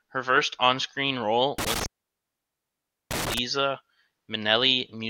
Her first on-screen role Liza Minnelli